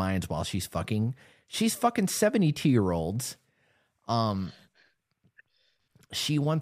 minds while she's fucking. She's fucking 72 year olds. Um, she wants